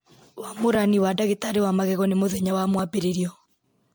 wamũrani wa ndagĩtarĩ wa magego nĩ mũthenya wa mwambĩrĩrio